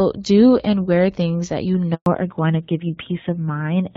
do and wear things that you know are going to give you peace of mind in